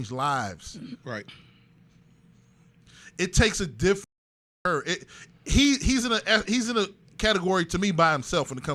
lives. Right. It takes a different courage. It, he he's in a he's in a category to me by himself when it comes